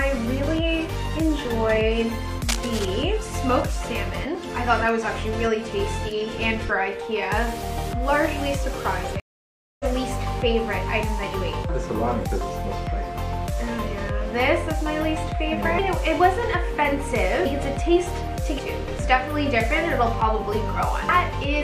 I really enjoyed the smoked salmon thought that was actually really tasty and for Ikea. Largely surprising. least favorite item that you ate? The salami because it's most spicy. Oh yeah, this is my least favorite. It, it wasn't offensive. It's a taste to you. It's definitely different. It'll probably grow on. That is